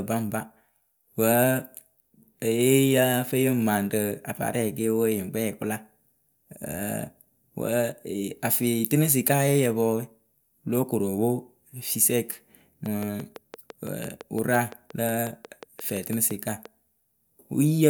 baŋba wǝ eye yǝ fɨ yɨŋ maŋ ra aparɛ ke oo yeŋ kpɛ yɨ kʊla. wǝ afɩtɨnɨ sɩkaye yǝpǝ we lo koro pwo fisɛkǝ mɨ ora lǝ fɛtɨnɨ sɩka. wi yǝ